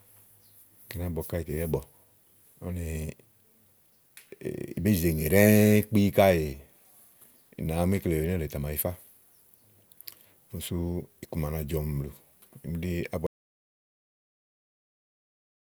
kayi í ná bɔ káèè tè yá ìbɔ úni ì bé zèe ŋè ɖɛ́ɛ́ káèè ì nàá mu ikle wèe nélèe tè à mà yifá. úni sú ikuma na jɔ̀ɔmi blù úni ɖí ábua